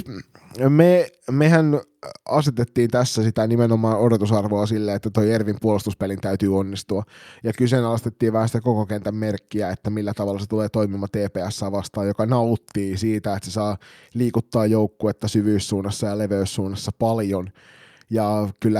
me, mehän asetettiin tässä sitä nimenomaan odotusarvoa sille, että toi Ervin puolustuspelin täytyy onnistua. Ja kyseenalaistettiin vähän sitä koko kentän merkkiä, että millä tavalla se tulee toimimaan TPS vastaan, joka nauttii siitä, että se saa liikuttaa joukkuetta syvyyssuunnassa ja leveyssuunnassa paljon. Ja